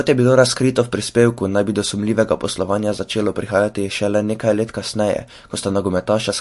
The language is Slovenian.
kot je bilo razkrito v prispevku, naj bi do sumljivega poslovanja začelo prihajati šele nekaj let kasneje, ko sta nogometaša